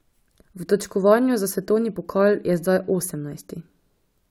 V točkovanju za svetovni pokal je zdaj osemnajsti.